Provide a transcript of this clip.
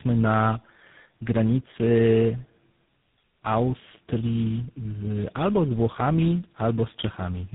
na granicy Austrii z, albo z Włochami, albo z Czechami.